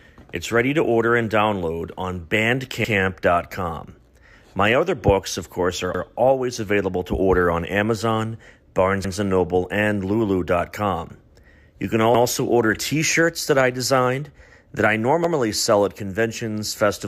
It's ready to order and download on bandcamp.com. My other books, of course, are always available to order on Amazon, Barnes & Noble, and lulu.com. You can also order t-shirts that I designed that I normally sell at conventions, festivals,